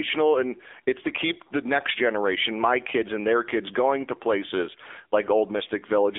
generational and it's to keep the next generation my kids and their kids going to places like old mystic village